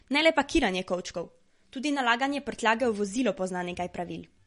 Ne le pakiranje kovčkov, tudi nalaganje prtljage v vozilo pozna nekaj pravil.